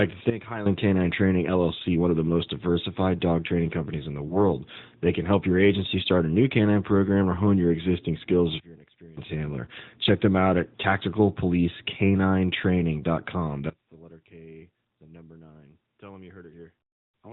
like to thank Highland Canine Training LLC, one of the most diversified dog training companies in the world. They can help your agency start a new canine program or hone your existing skills if you're an experienced handler. Check them out at tacticalpolicecaninetraining.com. That's the letter K, the number nine. Tell them you heard it here. I